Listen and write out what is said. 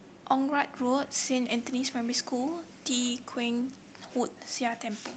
Onraet Road Saint Anthony's Primary School Tee Kwee Hood Sia Temple